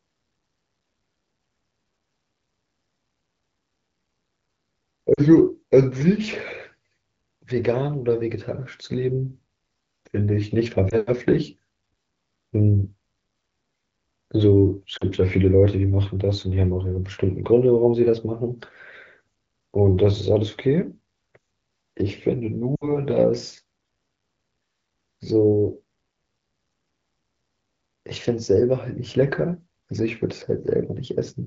Also an sich, vegan oder vegetarisch zu leben, finde ich nicht verwerflich. Ähm, So, es gibt ja viele Leute, die machen das und die haben auch ihre bestimmten Gründe, warum sie das machen. Und das ist alles okay. Ich finde nur, dass so, ich finde es selber halt nicht lecker. Also ich würde es halt selber nicht essen.